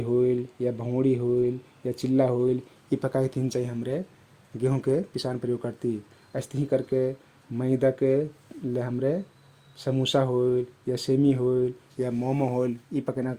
होइल या भउँडी होइल या चिल्ला होइल यी पकाइक तहिन चाहिं हमरे गेहुँके पिसान प्रयोग करती । अइस्तहिं करके मैदाके ले हम्रे समुसा होइल या सेमी होइल या मो:मो होइल यी पकैना